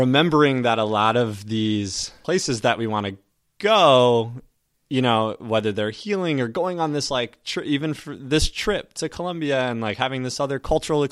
remembering that a lot of these places that we want to go, you know, whether they're healing or going on this like tri- even for this trip to Colombia and like having this other cultural